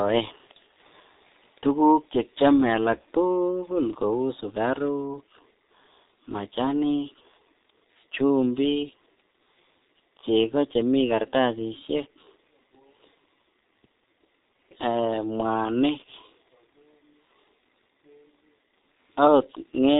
tukuk chekiome alak tukul kouu sukaruk, machanik, chumbik, chekoo chemii kartasishek, mwanik oot